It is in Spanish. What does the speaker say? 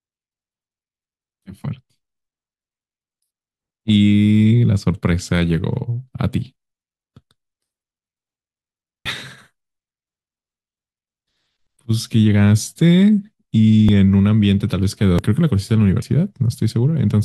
Qué fuerte. Y la sorpresa llegó a ti. Pues que llegaste y en un ambiente tal vez que creo que la conociste en la universidad, no estoy seguro. Entonces,